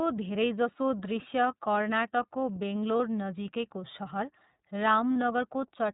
धेरैजसो दृष्य कर्नाटकको बेङ्गलोर नजिकैको सहर रामनगरको